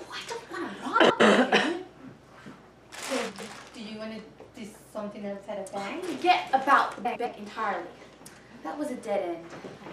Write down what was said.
I don't want to rob anything. so, do you want to do something outside of bank? I forget about the bank entirely. That was a dead end. I